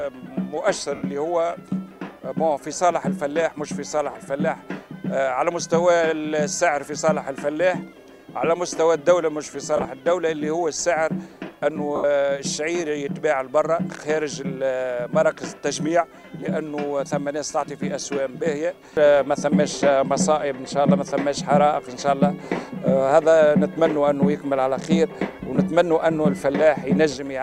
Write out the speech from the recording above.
مؤشر اللي هو آه، بون في صالح الفلاح مش في صالح الفلاح على مستوى السعر في صالح الفلاح على مستوى الدولة مش في صالح الدولة اللي هو السعر انه الشعير يتباع لبرا خارج مراكز التجميع لانه ثم ناس تعطي في اسوام باهيه ما ثماش مصائب ان شاء الله ما ثماش حرائق ان شاء الله هذا نتمنى انه يكمل على خير ونتمنى انه الفلاح ينجم